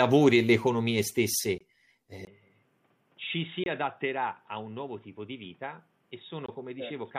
lavori e le economie stesse, eh, ci si adatterà a un nuovo tipo di vita e sono, come certo. dicevo, certo.